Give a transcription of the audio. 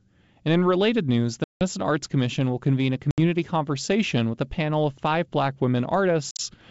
and in related news, the Madison Arts Commission will convene a community conversation with a panel of five black women artists